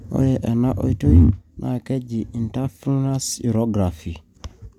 ore ena oitoi na keji intravenous urography.